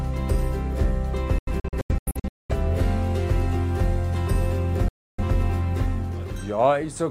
Ja, ich sage